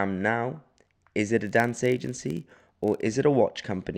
Am Now. Is it a dance agency or is it a watch company?